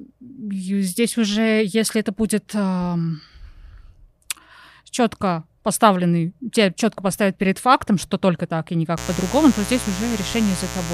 здесь уже, если это будет эм, четко поставленный, тебя четко поставят перед фактом, что только так и никак по-другому, то здесь уже решение за тобой.